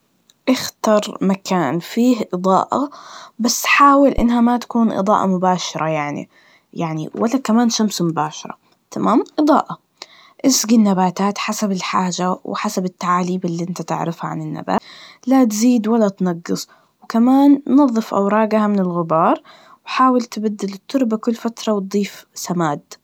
إختر مكان فيه إضاءة, بس حاول إنها ما تكون إضاءة مباشرة يعني, يعني ولا كمان شمس مباشرة, تمام؟ إضاءة, إسقي النباتات حسب الحاجة, وحسب التعاليب اللي انت تعرفها عن النبات, لا تزيد ولا تنقص, وكمان نظف أوراقها من الغبار, وحاول تبدل التربة كل فترة, وتضيف سماد.